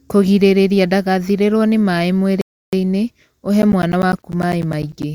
Kũgirĩrĩria ndagathirĩrwo nĩ maĩ mwĩrĩ-inĩ, ũhe mwana waku maĩ maingĩ.